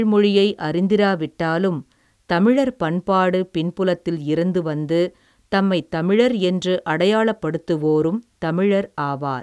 மொழியை அறிந்திரா விட்டாலும் தமிழர் பண்பாடு பின்புலத்தில் இருந்து வந்து தம்மைத் தமிழர் என்று அடையாளப்படுத்துவோரும் தமிழர் ஆவார்.